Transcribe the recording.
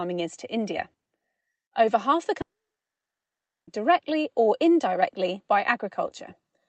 farming is to India. Over half the directly or indirectly by agriculture.